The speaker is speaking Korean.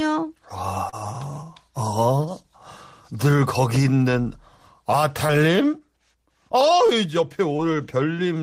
아, 아, 늘 거기 있는 아 달님? 아, 옆에 오늘 별님도